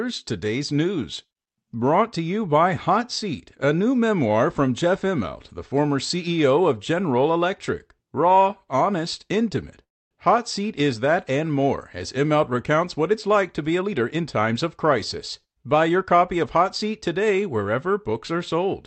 today's news. Brought to you by Hot Seat, a new memoir from Jeff Immelt, the former CEO of General Electric. Raw, honest, intimate. Hot Seat is that and more, as Immelt recounts what it's like to be a leader in times of crisis. Buy your copy of Hot Seat today wherever books are sold.